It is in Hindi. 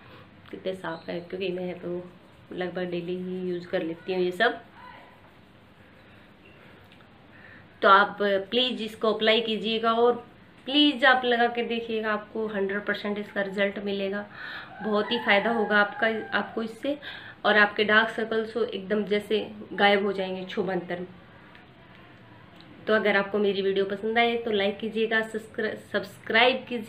कितने साफ है क्योंकि मैं तो लगभग डेली ही यूज़ कर लेती हूँ ये सब तो आप प्लीज़ uh, इसको अप्लाई कीजिएगा और प्लीज़ आप लगा के देखिएगा आपको हंड्रेड परसेंट इसका रिज़ल्ट मिलेगा बहुत ही फ़ायदा होगा आपका आपको इससे और आपके डार्क सर्कल्स हो एकदम जैसे गायब हो जाएंगे छुभंतर में तो अगर आपको मेरी वीडियो पसंद आए तो लाइक कीजिएगा सब्सक्राइब